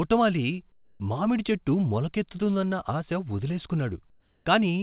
తోటమాలి మామిడి చెట్టు మొలకెత్తుతుందన్న ఆశ వదిలేసుకున్నాడు, కానీ